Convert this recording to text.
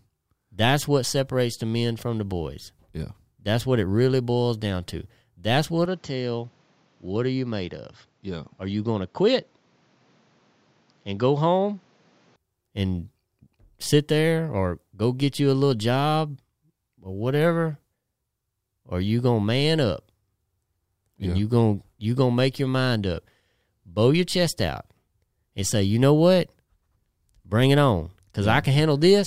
That's what separates the men from the boys. Yeah. That's what it really boils down to. That's what will tell what are you made of? Yeah. Are you going to quit and go home and sit there or go get you a little job or whatever? Or you going to man up? And yeah. you going you going to make your mind up. Bow your chest out and say, "You know what? bring it on because yeah. I can handle this